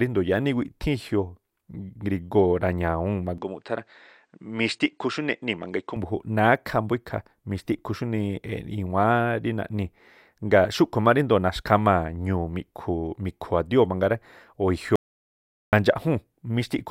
ríndoo̱ rí yáá niwiꞌthíín i̱jioo̱ ngrigo̱o̱ rañawuu̱n magoo muꞌthá rá. Mixtiꞌkhu xunii eꞌnii̱ mangaa ikhú mbu̱júúꞌ, nákhaa mbóó ikhaa, mixtikhu xunii iwáán rí naꞌnii̱ gaa̱ xúꞌkhu̱ má ríndo̱o naxkhamaa̱ ñuu̱ mi̱ꞌkhu̱u̱ mi̱khu̱u̱ a̱dióo̱ mangaa ra o̱ i̱jioo̱ nandxaꞌjúu̱n, mixtiꞌkhu